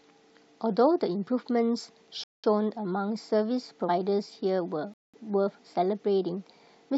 although the improvements shown among service providers here were worth celebrating